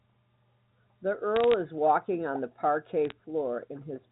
The earl is walking on the parquet floor in his